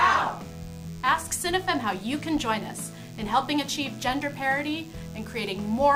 ask Cinefemme how you can join us in helping achieve gender parity and creating more